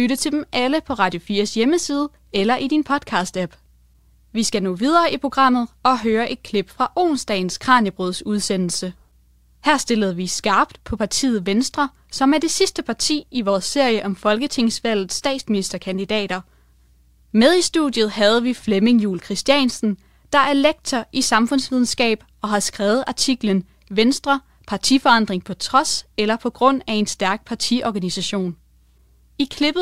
lytte til dem alle på Radio 4's hjemmeside eller i din podcast-app. Vi skal nu videre i programmet og høre et klip fra onsdagens Kranjebrøds udsendelse. Her stillede vi skarpt på partiet Venstre, som er det sidste parti i vores serie om Folketingsvalgets statsministerkandidater. Med i studiet havde vi Flemming Jul Christiansen, der er lektor i samfundsvidenskab og har skrevet artiklen Venstre partiforandring på trods eller på grund af en stærk partiorganisation. I klippet,